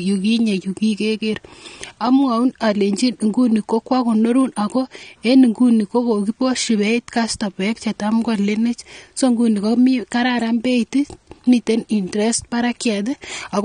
yu kinye yu kike ker. Amwaun alechin nguni koko kwa konorun ako en inguni ko kokiposchi peit kastomaek che cham ko alenech. So nguni ko kararan peit i, miten interest parakyat ako